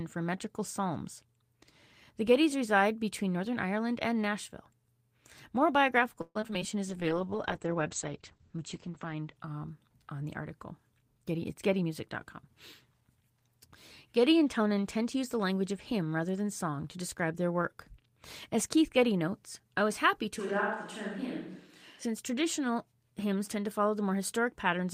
for metrical psalms. The Gettys reside between Northern Ireland and Nashville. More biographical information is available at their website, which you can find um, on the article. Getty, it's gettymusic.com. Getty and Townend tend to use the language of hymn rather than song to describe their work. As Keith Getty notes, I was happy to adopt the term hymn, since traditional hymns tend to follow the more historic patterns